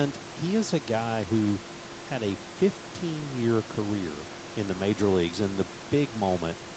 he is a guy who had a 15 year career in the major leagues. And the big moment